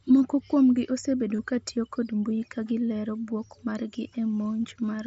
moko kuomgi osebedo katiyo kod mbui kagilero buok mar gi e monj mar